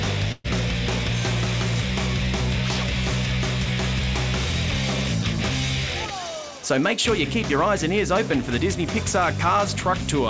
So make sure you keep your eyes and ears open for the Disney Pixar Cars Truck Tour